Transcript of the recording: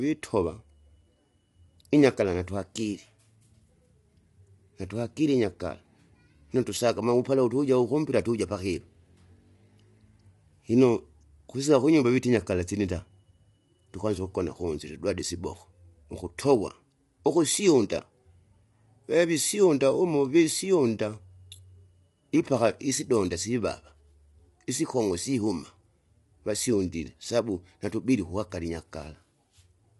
vitova, inyakala natwakili, natwakili inyakala, nutusaka maupale utuja ukumpira tuja pakilo lino kwisa kunyumba witi inyakala sininda, ndikwanza ukugona kunzira idwadi isiboko, ukutovwa, ukusyunda, vevisyunda umu visyunda, ipaka isidonde siva sivava, Isikong'o sihum, vasyundile sabu natubidi ukuakali inyakala.